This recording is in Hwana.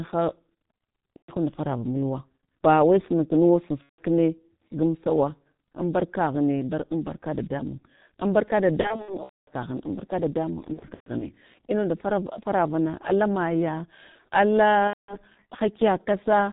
inaha inahunda favavamulwa, bawai suna. Kunuwo sunsuna kune gamsawa an barka ghune, an barka dadamun, an barka dadamun, an barka ghune, an barka dadamun, an barka ghune, inunda farava faravana ala maya ala hakiya kasa,